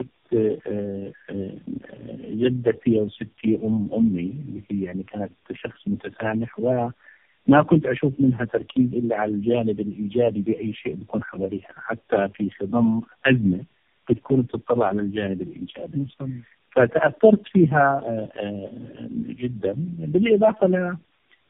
آه، آه، جدتي او ستي ام امي اللي هي يعني كانت شخص متسامح وما كنت اشوف منها تركيز الا على الجانب الايجابي باي شيء بكون حواليها حتى في خضم ازمه بتكون بتطلع على الجانب الايجابي مصر. فتاثرت فيها آه، جدا بالاضافه ل